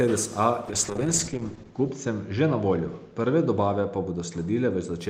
mercedes A je slovenskim kupcem že na voljo, prve dobave pa bodo sledile v